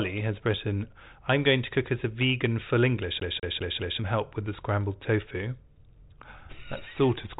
has written, I'm going to cook as a vegan full English. some help with the scrambled tofu. That's sort of